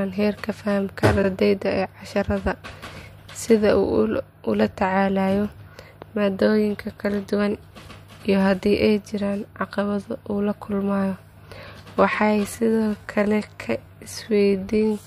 heerka fahamka ardayga ee casharrada, sida uu ula tacaalayo maadooyinka kala duwan iyo haddii ay jiraan caqabado uu la kulmayo. Waxay sidoo kale is weydiin